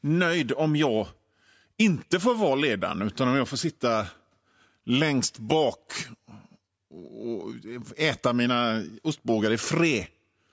nöjd om jag inte får vara ledaren utan om jag får sitta längst bak och äta mina ostbågar i fred.